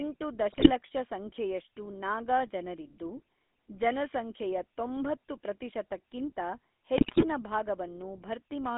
ಎಂಟು ದಶಲಕ್ಷ ಸಂಖ್ಯೆಯಷ್ಟು ನಾಗಾ ಜನರಿದ್ದು, ಜನಸಂಖ್ಯೆಯ ತೊಂಬತ್ತು ಪ್ರತಿಶತಕ್ಕಿಂತ ಹೆಚ್ಚಿನ ಭಾಗವನ್ನು